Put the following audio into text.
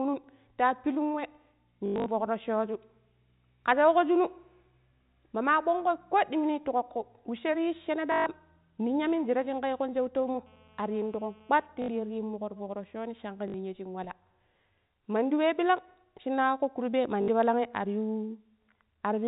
munun ta pilun we inbun foƙ roccoju ƙa shauƙo shinu ma kponƙo ko diimini ti ƙoƙƙo weshire tayi shene daƙam ninya minjire shinƙe yiƙon shautaumo ar induƙom kpar ta ɗiyan ta yimmuƙo ti foƙ rocconi shanƙe ninya shin wala mandi we ,bilang shine ƙaƙƙo kurbe mandi palang aryu ar